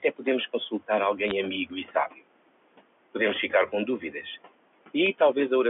até podemos consultar alguém amigo e sábio. Podemos ficar com dúvidas. E aí talvez a